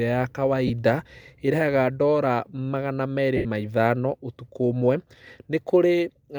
ĩrĩa ya kawaida ĩrĩhaga ndora magana merĩ na ithano ũtukũ ũmwe. Nĩ kũrĩ